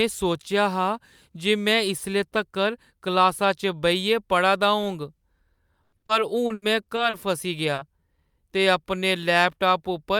सोचेआ हा जे में इसले तक्कर क्लासा च बेहियै पढ़ा दा होङ, पर हून में घर फसी गेआं ते अपने लैपटाप उप्पर